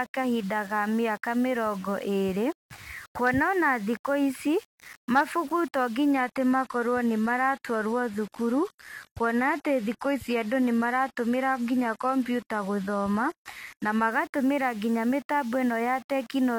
kahinda ga mĩaka mĩrongo ĩrĩ, kuona ona thikũ ici, mabuku tonginya atĩ makorwo nĩmaratwarwo thukuru, kuona atĩ thikũ ici andũ nĩmaratũmĩra nginya computer gũthoma, na magatũmĩra nginya mĩtambo ĩno ya tekinoronjĩ